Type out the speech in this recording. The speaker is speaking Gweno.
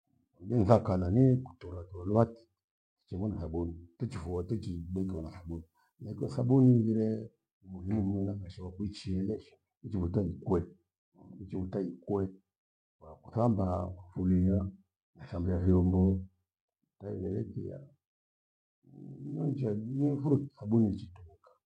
nthaka nani kutorwa tolwati chivona thabuni tichi fua tichi dekiwa na thabuni. Henachio thabuni highire ibunimhio na mashoo kwichi helesha kichiboto nikweli, kichibweta ikwe wa kuthamba, fulia, ithambia viombo tahighire kia ni- niunjia- du nihoi thabuni ichitumika.